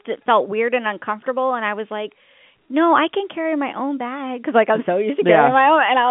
it felt weird and uncomfortable. And I was like, no, I can carry my own bag because like I'm so used to carrying yeah. my own. And I